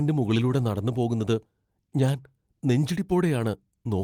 മുകളിലൂടെ നടന്നുപോകുന്നത് ഞാൻ നെഞ്ചിടിപ്പോടെയാണ്